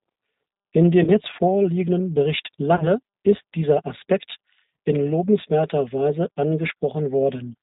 In dem jetzt vorliegenden Bericht Lange ist dieser Aspekt in lobenswerter Weise angesprochen worden.